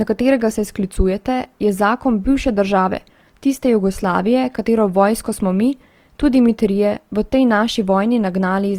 na katerega se sklicujete, je zakon bivše države, tiste Jugoslavije, katere vojsko smo mi, tudi mi trije, v tej naši vojni nagnali